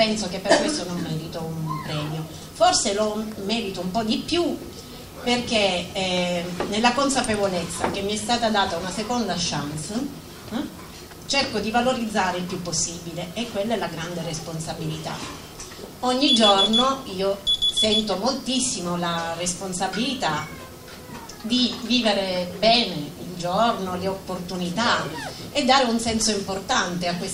penso che per questo non merito un premio, forse lo merito un po' di più perché eh, nella consapevolezza che mi è stata data una seconda chance, eh? cerco di valorizzare il più possibile e quella è la grande responsabilità. Ogni giorno io sento moltissimo la responsabilità di vivere bene il giorno, le opportunità e dare un senso importante a questa